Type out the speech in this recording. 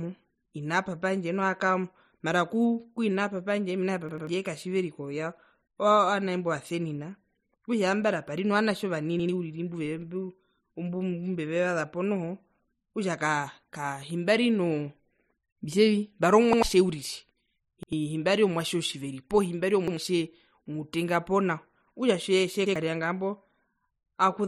ina papa aandje noho akaamo mara ku ku ina papa aandje mena kutja papa aandje eekatjiveri koyao oo ovanatje imbo vasenina okutja ambara pari novanatje ovanene uriri mbuve mbu mbu mbumbevevazapo noho okutja ka ka himbari noo hitjevi mbari omwatje uriri himbari omwatje otjiveri poo himbari omwatje omutenga poo nao okutja tje tjekarianga mbo aakuzu